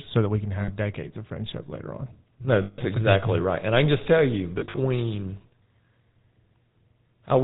so that we can have decades of friendship later on. No, that's exactly right. And I can just tell you between I